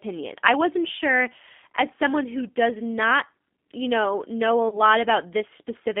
opinion. I wasn't sure, as someone who does not, you know, know a lot about this specific